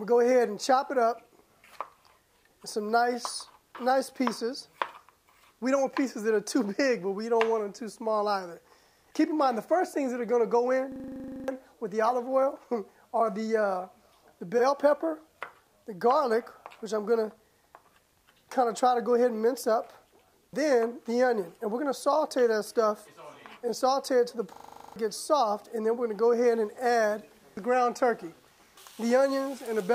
gonna go ahead and chop it up some nice, nice pieces. We don't want pieces that are too big, but we don't want them too small either. Keep in mind, the first things that are gonna go into pan with the olive oil are the, uh, the bell pepper, the garlic, which I'm gonna kind of try to go ahead and mince up. Then the onion. And we're going to saute that stuff and saute it to the point gets soft. And then we're going to go ahead and add the ground turkey. The onions and the bell